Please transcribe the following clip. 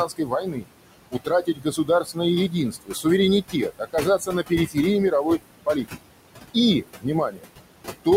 войны, утратить государственное единство, суверенитет, оказаться на периферии мировой политики. И, внимание,